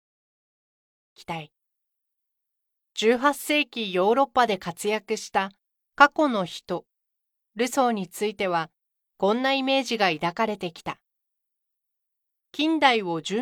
のかを考えていきたい18世紀ヨーロッパで活躍した過去の人ルソーについてはこんなイメージが抱かれてきた近代を準